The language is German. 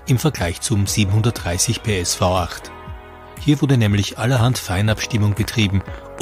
im Vergleich zum 730 PS V8. Hier wurde nämlich allerhand Feinabstimmung betrieben